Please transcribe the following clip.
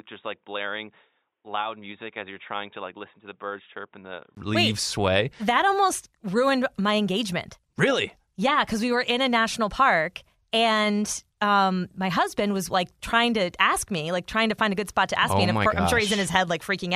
just like blaring loud music as you're trying to like listen to the birds chirp and the leaves Wait, sway. That almost ruined my engagement. Really? Yeah, because we were in a national park and um, my husband was like trying to ask me, like trying to find a good spot to ask oh me. And of course, gosh. I'm sure he's in his head, like freaking